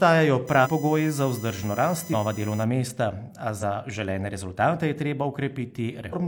Obstajajo pravi pogoji za vzdržno rast nova delovna mesta, a za želene rezultate je treba okrepiti reformni